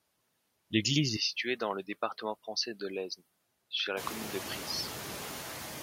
L'église est située dans le département français de l'Aisne, sur la commune de Prisces.